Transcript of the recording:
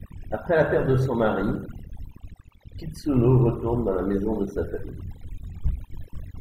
Après la perte de son mari, Kitsuno retourne dans la maison de sa famille.